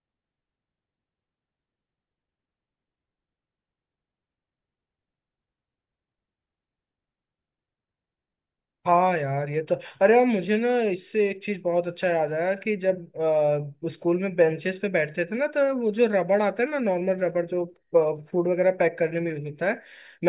हाँ यार ये तो अरे यार मुझे ना इससे एक चीज बहुत अच्छा याद आया कि जब अ, स्कूल में बेंचेस पे बैठते थे ना तो वो जो रबड़ आता है ना नॉर्मल रबड़ जो फूड वगैरह पैक करने में यूज होता है